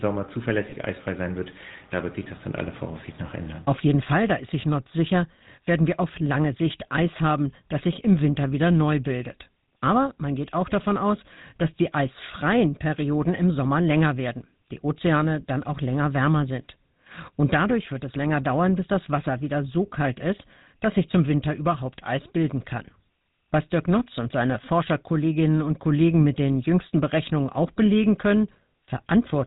Sommer zuverlässig eisfrei sein wird, da wird sich das dann alle Voraussicht nach ändern. Auf jeden Fall, da ist sich Not sicher, werden wir auf lange Sicht Eis haben, das sich im Winter wieder neu bildet. Aber man geht auch davon aus, dass die eisfreien Perioden im Sommer länger werden, die Ozeane dann auch länger wärmer sind. Und dadurch wird es länger dauern, bis das Wasser wieder so kalt ist, dass sich zum Winter überhaupt Eis bilden kann. Was Dirk Notz und seine Forscherkolleginnen und Kollegen mit den jüngsten Berechnungen auch belegen können, verantwortlich